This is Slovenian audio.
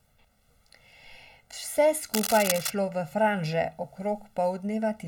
Vse skupaj je šlo v franže okrog poldneva